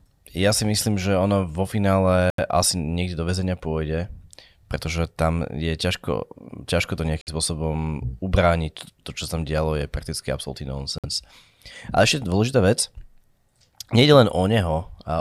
ja si myslím, že ono vo finále asi niekde do väzenia pôjde, pretože tam je ťažko, ťažko to nejakým spôsobom ubrániť. To, čo tam dialo, je prakticky absolútny nonsens. Ale ešte dôležitá vec, nejde len o neho a